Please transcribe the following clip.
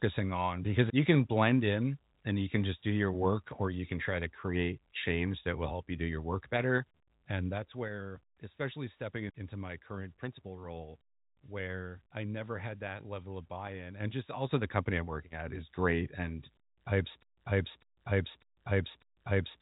focusing on because you can blend in and you can just do your work or you can try to create chains that will help you do your work better. And that's where, especially stepping into my current principal role, where I never had that level of buy in. And just also the company I'm working at is great. And I've spent